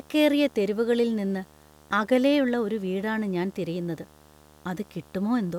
തിരക്കേറിയ തെരുവുകളിൽ നിന്ന് അകലെയുള്ള ഒരു വീടാണ് ഞാൻ തിരയുന്നത്, അത് കിട്ടുമോ എന്തോ!